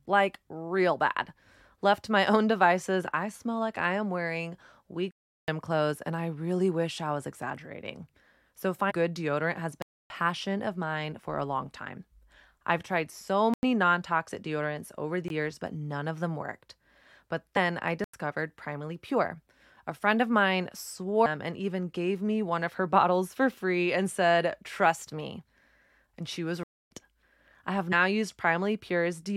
Like real bad. Left to my own devices, I smell like I am wearing week gym clothes and I really wish I was exaggerating. So, finding good deodorant has been passion of mine for a long time. I've tried so many non toxic deodorants over the years, but none of them worked. But then I discovered Primally Pure. A friend of mine swore them and even gave me one of her bottles for free and said, Trust me. And she was right. I have now used Primally Pure's